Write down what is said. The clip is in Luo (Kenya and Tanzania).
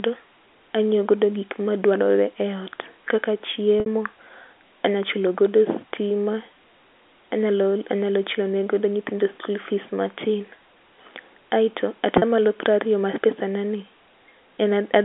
ang'iew godo gik madwarore e ot kaka chiemo. Anyachulogodo stim a. Anyalo chulonegodo nyithindo school fees matin. Aito atamalo piero ariyo mar pesanani, en